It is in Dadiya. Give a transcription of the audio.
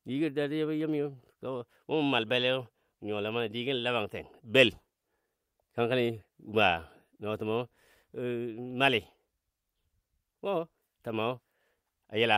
digɔ dadiya bɔ yimnyi wo mal belle gɔ ma nyuwa ləma le digɔ labenten bel kənkəni woa nɔɔtəm mali wo tɔma a yela